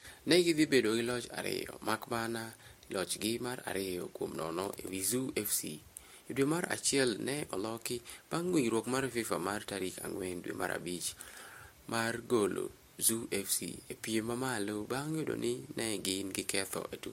Ne gidhi bedo gi loch ariyo, mak mana ni lochgi mar ariyo kuom nono e wi Zoo FC e dwe mar achiel ne oloki bang' winjruok mar FiFa mar tarik ang'wen due mar abich mar golo Zoo FC e piem mamalo bang' yudo ni ne gin gi ketho e